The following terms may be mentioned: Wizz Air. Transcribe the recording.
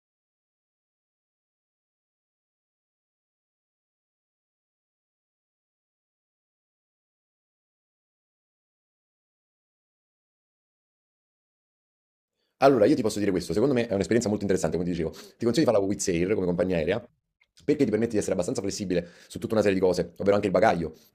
Allora, io ti posso dire questo, secondo me è un'esperienza molto interessante, come ti dicevo. Ti consiglio di farla con Wizz Air come compagnia aerea, perché ti permette di essere abbastanza flessibile su tutta una serie di cose, ovvero anche il bagaglio,